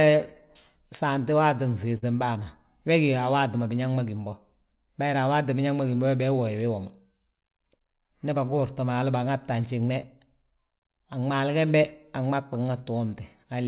saanti waatin nsiisam bàa ma we gí a waati ma biñaŋ ma gím bo. Bayira a waati ma biñaŋ ma gím bo, we bee wwooye wii woma. Ndi bagurtu maalu baŋata a njiŋne, a gmaalu gembe a gmaa gi binŋati womte, han